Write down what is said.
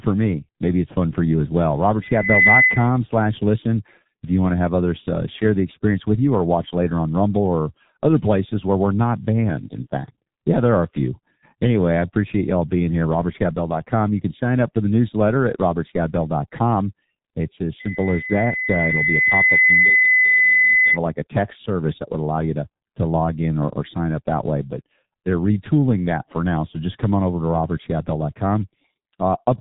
for me. Maybe it's fun for you as well. RobertScottBell.com slash listen if you want to have others uh, share the experience with you or watch later on Rumble or other places where we're not banned, in fact. Yeah, there are a few. Anyway, I appreciate y'all being here. RobertScottBell.com. You can sign up for the newsletter at RobertScottBell.com. It's as simple as that. Uh, it'll be a pop up window. Just fill it in. We used to have a, like a text service that would allow you to to log in or, or sign up that way, but they're retooling that for now. So just come on over to RobertScottBell.com. Uh,